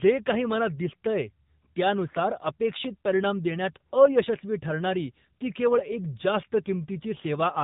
जे काही मला दिसतंय त्यानुसार, अपेक्षित परिणाम देण्यात अयशस्वी ठरणारी ती केवळ एक जास्त किंमतीची सेवा